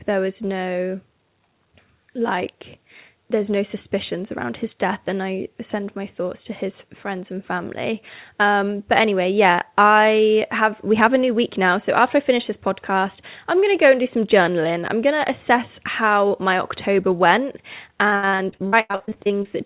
there was no like there's no suspicions around his death, and I send my thoughts to his friends and family. Um, but anyway, yeah, I have we have a new week now. So after I finish this podcast, I'm gonna go and do some journaling. I'm gonna assess how my October went, and write out the things that